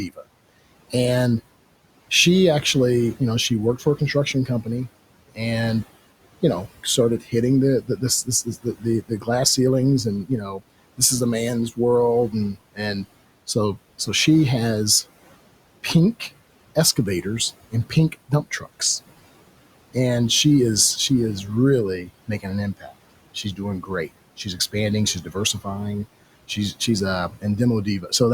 Diva, and she actually, you know, she worked for a construction company and you know, started hitting the, the this, this, this the, the, the glass ceilings, and you know, this is a man's world, and and so so she has pink excavators and pink dump trucks, and she is she is really making an impact. She's doing great. She's expanding. She's diversifying. She's she's uh and demo diva. So